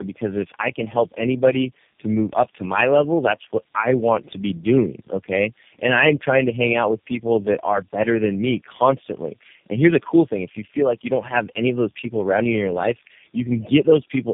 because if I can help anybody to move up to my level, that's what I want to be doing. Okay. And I'm trying to hang out with people that are better than me constantly. And here's a cool thing if you feel like you don't have any of those people around you in your life, you can get those people